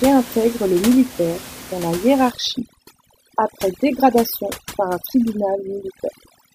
réintègre le militaire dans la hiérarchie après dégradation par un tribunal militaire.